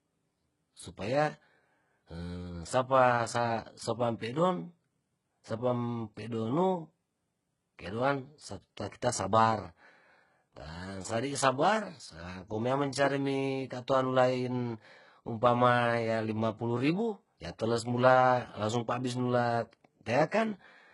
supaya hee sapa sa sapa ampe doang sapam mpe donu keloan satu ta kita sabar tan sadi' sabar sa kumea mencari ni katoan lain umpama ya lima puluh ribu, ya teles mula langsung pa bis nula teakan.